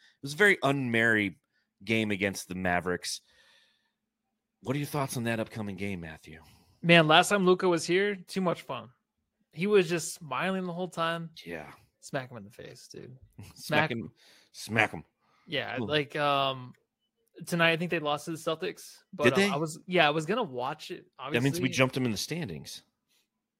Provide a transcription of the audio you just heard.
It was a very unmerry game against the Mavericks. What are your thoughts on that upcoming game, Matthew? Man, last time Luka was here, too much fun. He was just smiling the whole time. Yeah. Smack him in the face, dude. Smack, smack him. Smack him. Yeah, Ooh. like um tonight. I think they lost to the Celtics. But did they? Uh, I was yeah, I was gonna watch it. Obviously. That means we jumped them in the standings.